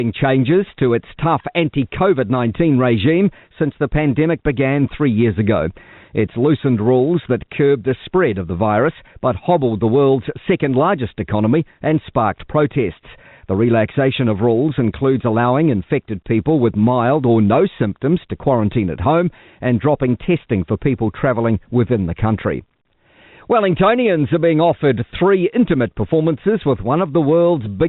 changes to its tough anti COVID 19 regime since the pandemic began three years ago. It's loosened rules that curbed the spread of the virus but hobbled the world's second largest economy and sparked protests. The relaxation of rules includes allowing infected people with mild or no symptoms to quarantine at home and dropping testing for people travelling within the country. Wellingtonians are being offered three intimate performances with one of the world's